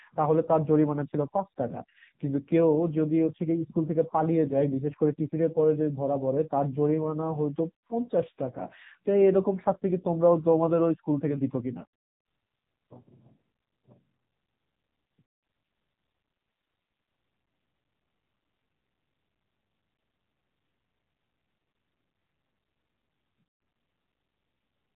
তাহলে তার জরিমানা ছিল পাঁচ টাকা কিন্তু কেউ যদি হচ্ছে কি স্কুল থেকে পালিয়ে যায় বিশেষ করে টিফিনের পরে যদি ধরা পড়ে তার জরিমানা হয়তো পঞ্চাশ টাকা তো এরকম শাস্তি কি তোমরাও তোমাদের ওই স্কুল থেকে দিত কিনা